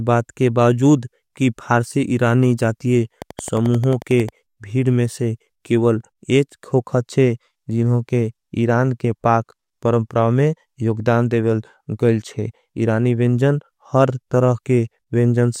बात। के बाजूद कि फारसी इरानी जातिये समूहों के भीड में। से केवल एक हो खच्चे जिन्हों के इरान के पाक। परंप्राय में युगदान देवल गईल छे इरानी। विंजन हर तरह के विंजन